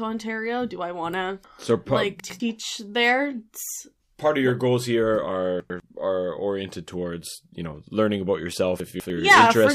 Ontario? Do I want to so, pa- like teach there? It's... Part of your goals here are are oriented towards you know learning about yourself if you're yeah for